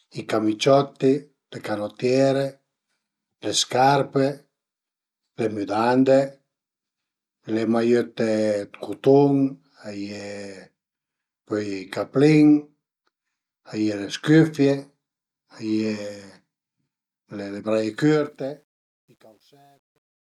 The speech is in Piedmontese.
i camiciotti, le canottiere, le scarpe, le müdande, le maiëtte dë cutun, a ie pöi i caplin, a ie le scüfie, a ie le braie cürte, i causèt